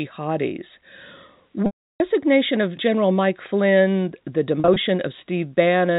jihadis. With resignation of General Mike Flynn, the demotion of Steve Bannon,